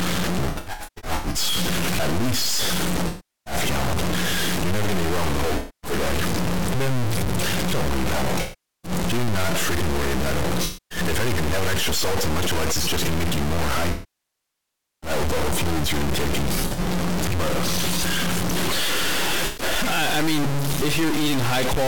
you know, half gallons, at least half gallon. You're never going to be wrong with a whole per day. Then don't worry about it. Do not freaking worry about it. If anything, having extra salts and electrolytes is just going to make you more hydrated that with all the fluids you're intaking. But I, I mean, if you're eating high quality